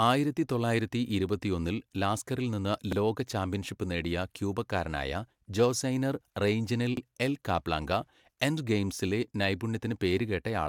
ആയിരത്തി തൊള്ളായിരത്തി ഇരുപത്തിയൊന്നിൽ ലാസ്ക്കറിൽ നിന്ന് ലോക ചാമ്പ്യൻഷിപ്പ് നേടിയ ക്യൂബക്കാരനായ ജോസ്സൈനർ റെയ്ഞ്ചൈനൽ എൽ കാപ്ളാങ്ക, എൻഡ്ഗെയിംസിലെ നൈപുണ്യത്തിന് പേരുകേട്ടയാളാണ്.